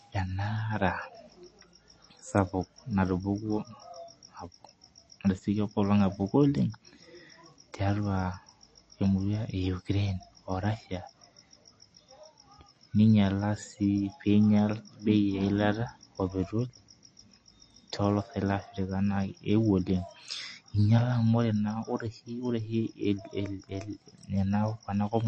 enara sapuk, natupukuo tiatua emurua e Ukraine o Russia pee neing'ial bei eilata. toolafrika. eingiala amu ore naa ena kop